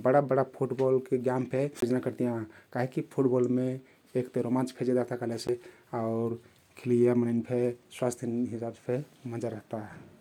बडा बडा फुटबलके ग्याम फे आयोजना करतियाँ काहिकी फुटबलमे एक ते रोमाञ्च फे जेदा रहता कहलेसे आउर खिलैया मनैन फे स्वास्थ्यके हिसाबसे मजा रहता ।